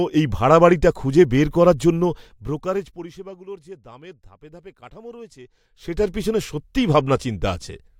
এই ভাড়া বাড়িটি খুঁজে বের করার জন্য ব্রোকারেজ পরিষেবাগুলোর যে দামের ধাপে ধাপে কাঠামো রয়েছে, সেটার পিছনে সত্যিই ভাবনা চিন্তা আছে।